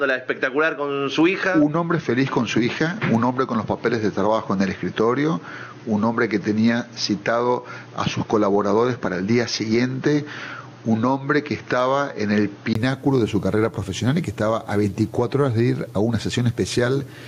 espectacular con su hija. Un hombre feliz con su hija, un hombre con los papeles de trabajo en el escritorio, un hombre que tenía citado a sus colaboradores para el día siguiente, un hombre que estaba en el pináculo de su carrera profesional y que estaba a 24 horas de ir a una sesión especial